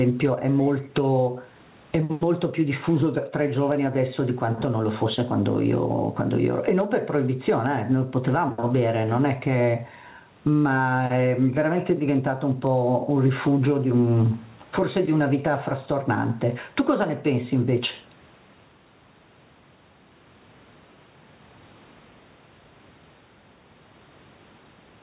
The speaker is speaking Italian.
esempio, è molto, è molto più diffuso da- tra i giovani adesso di quanto non lo fosse quando io, quando io... E non per proibizione, eh, noi potevamo bere, non è che... Ma è veramente diventato un po' un rifugio di un... forse di una vita frastornante. Tu cosa ne pensi invece?